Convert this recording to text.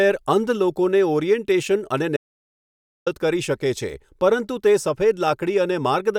અંધ લોકોને ઓરિએન્ટેશન અને મદદ કરી શકે છે, પરંતુ તે સફેદ લાકડી અને માર્ગદર્શક